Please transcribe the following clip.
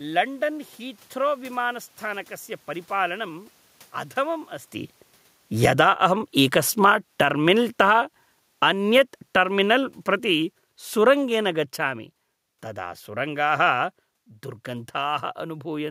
London हीथ्रोविमानस्थानकस्य परिपालनम् अधमम् अस्ति। यदा अहम् एकस्मात् टर्मिनल्तः अन्यत् टर्मिनल् प्रति सुरङ्गेन गच्छामि, तदा सुरङ्गाः दुर्गन्धाः अनुभूयन्ते।